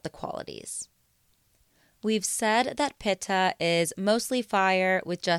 the qualities. We've said that pitta is mostly fire with just